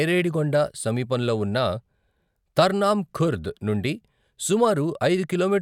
నేరేడిగొండ సమీపంలో వున్నా తర్నామ్ ఖుర్ద్ నుండి సుమారు ఐదు కిలోమీటర్లు